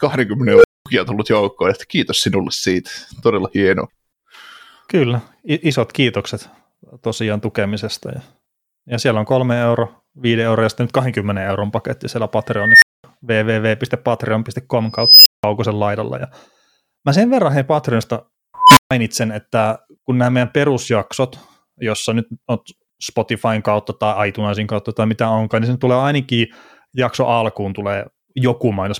20 tuki on tullut joukkoon, että kiitos sinulle siitä, todella hieno. Kyllä, isot kiitokset tosiaan tukemisesta. Ja, ja siellä on 3 euro, 5 euro ja sitten nyt 20 euron paketti siellä Patreonissa www.patreon.com kaukosen laidalla. Ja mä sen verran hei Patreonista mainitsen, että kun nämä meidän perusjaksot, jossa nyt on Spotifyn kautta tai iTunesin kautta tai mitä onkaan, niin sen tulee ainakin jakso alkuun tulee joku mainos.